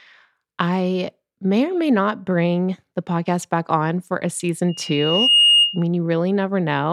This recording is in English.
I may or may not bring the podcast back on for a season two. I mean, you really never know